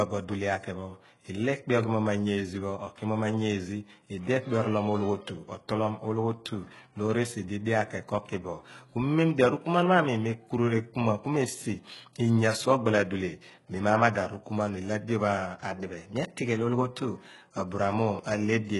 bo dule abe pho mi a ki moom anyeeze ilo ekpe oroloom ologhotu otolom ologhoto loor esi di dio ake ko ki bo ku meem di a ruku muan pho a mi me kumuan lekureri kumesi inyaa asuach ogbaladule bin mi ma madan rukumuan pho ilo a dio pho adiphe miatigheel ologhootu. aburah muum, aleh edean